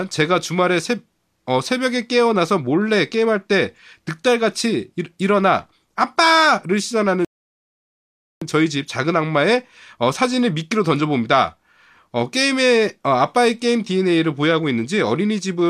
제가 주말에 새, 어, 새벽에 깨어나서 몰래 게임할 때 늑달같이 일, 일어나 아빠를 시전하는 저희 집 작은 악마의 어, 사진을 미끼로 던져봅니다. 어, 게임에 어, 아빠의 게임 DNA를 보유하고 있는지 어린이집을